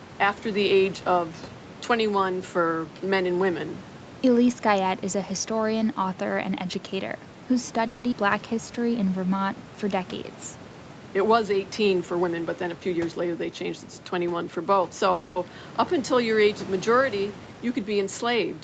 after the age of 21 for men and women. Elise Guyette is a historian, author, and educator who's studied black history in Vermont for decades it was 18 for women, but then a few years later they changed it to 21 for both. So, up until your age of majority, you could be enslaved